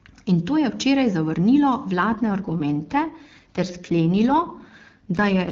In to je včeraj zavrnilo vladne argumente ter sklenilo, da je